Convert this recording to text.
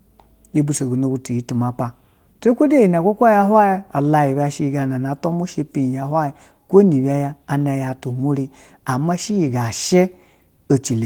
yo bisogono iyi timapa. Seyi ko de iyi na ko hwaiy ɛlayi ibe shi ganana atwmwa shepe hwayi ko nuba aya ya atwa numweri, shi iyi ga shi ɛcilo